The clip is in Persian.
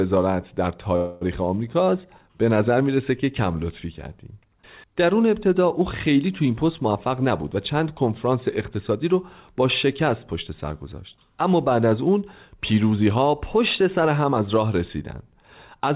وزارت در تاریخ آمریکاست به نظر میرسه که کم لطفی کردیم در اون ابتدا او خیلی تو این پست موفق نبود و چند کنفرانس اقتصادی رو با شکست پشت سر گذاشت اما بعد از اون پیروزی ها پشت سر هم از راه رسیدن از